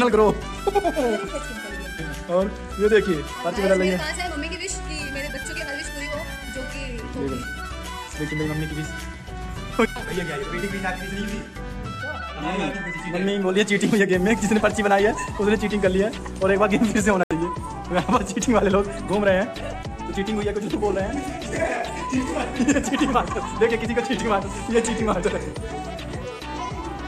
grow और ये देखिए मम्मी की विश की मेरे बच्चों की हर विश पूरी हो जो कि देखिए मम्मी की विश चीटिंग हुई है गेम में जिसने पर्ची बनाई है उसने चीटिंग कर लिया है और एक बार गेम फिर से होना चाहिए यहाँ पर चीटिंग वाले लोग घूम रहे हैं तो चीटिंग हुई है कुछ तो बोल रहे हैं चीटिंग मार देखिए किसी का चीटिंग मार ये चीटिंग मार